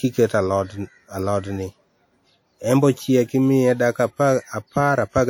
iketo alotni, en be ochiek imiye dakika apar, apar